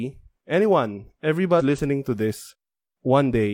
anyone, everybody listening to this, one day,